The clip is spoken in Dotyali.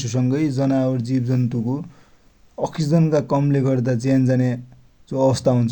मान्सुसंगै जनावर, जीवजन्तुको अक्सिजनका कमले ज्यान झन्या जो अवस्था हुन्छ,